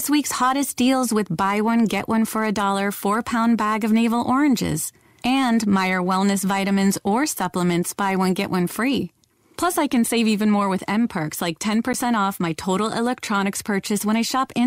week's hottest deals with buy one, get one for a dollar, four pound bag of navel oranges, and Meijer Wellness vitamins or supplements buy one, get one free. Plus, I can save even more with mPerks like 10% off my total electronics purchase when I shop in